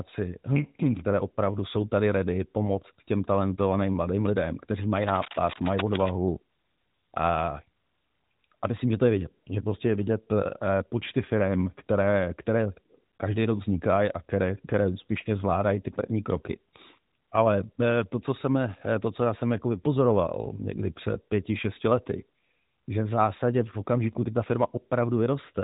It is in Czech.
práci, které opravdu jsou tady ready pomoct těm talentovaným mladým lidem, kteří mají nápad, mají odvahu. A, a myslím, že to je vidět. Že prostě je vidět eh, počty firm, které, které každý rok vznikají a které, které úspěšně zvládají ty první kroky. Ale eh, to, co, jsem, eh, to, co já jsem jako vypozoroval někdy před pěti, šesti lety, že v zásadě v okamžiku, kdy ta firma opravdu vyroste,